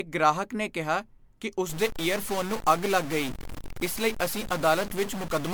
ਇੱਕ ਗ੍ਰਾਹਕ ਨੇ ਕਿਹਾ ਕਿ ਉਸ ਦੇ ਈਅਰਫੋਨ ਨੂੰ ਅੱਗ ਲੱਗ ਗਈ। ਇਸ ਲਈ ਅਸੀਂ ਅਦਾਲਤ ਵਿੱਚ ਮੁਕੱਦਮਾ